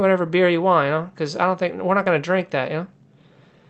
whatever beer you want, you know? Because I don't think we're not gonna drink that, you know."